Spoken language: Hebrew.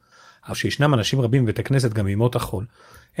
שישנם אנשים רבים בבית הכנסת גם בימות החול,